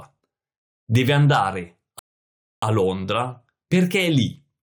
Deve andare a Londra perché è lì,